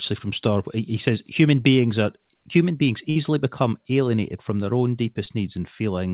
actually from Storr. He says human beings are human beings easily become alienated from their own deepest needs and feelings.